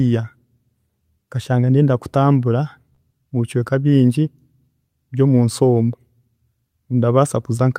nkashanga ndenda kutambura mubicweeka bingi by'omunsi omu, ndabaasa kuzahe?